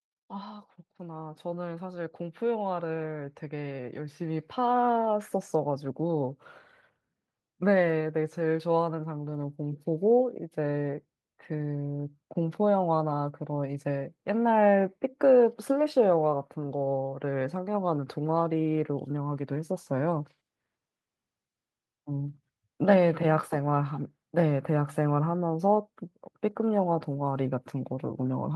아, 그렇구나. 저는 사실 공포 영화를 되게 열심히 팠었어가지고. 네, 네. 제일 좋아하는 장르는 공포고, 이제 그 공포 영화나 그런 이제 옛날 B급 슬래셔 영화 같은 거를 상영하는 동아리를 운영하기도 했었어요. 음, 네, 대학 생활, 함- 네, 대학 생활 하면서 B급 영화 동아리 같은 거를 운영을